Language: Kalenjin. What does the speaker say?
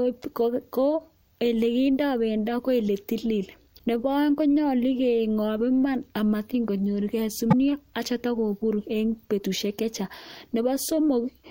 ko ele kindo bendo ko ele tilil. Ne bo oeng' ko nyolu ke ng'ob iman amatin kotiny ge asimonunyo, ak sitokobur betushek che chang. Nebo somok ii,